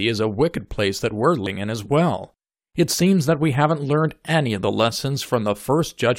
is a wicked place that we're living in as well. It seems that we haven't learned any of the lessons from the first judgment